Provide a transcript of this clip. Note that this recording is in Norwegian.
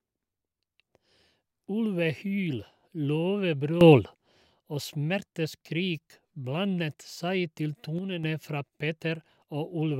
Ulvehyl, løvebrøl og smerteskrik blandet seg til tonene fra "Peter og